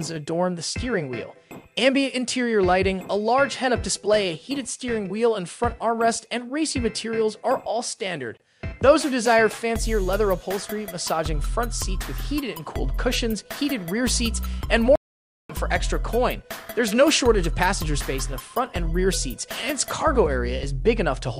adorn the steering wheel. Ambient interior lighting, a large head-up display, a heated steering wheel and front armrest, and racy materials are all standard. Those who desire fancier leather upholstery, massaging front seats with heated and cooled cushions, heated rear seats, and more them for extra coin. There's no shortage of passenger space in the front and rear seats, and its cargo area is big enough to hold